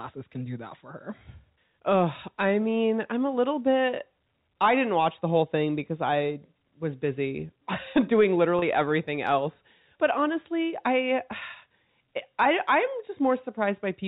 classes can do that for her. Oh, I mean, I'm a little bit. I didn't watch the whole thing because I was busy doing literally everything else. But honestly, I. I, I'm just more surprised by